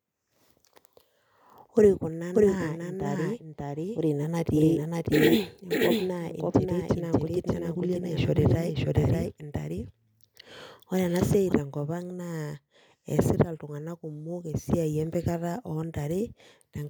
Ore kuna naa intare, ore ina natii enkop naa enteret naa nkujit nena kulie naishoritae intare. Ore ena siai tenkopang naa eesita iltung'anak kumok esiai empikata oo ntare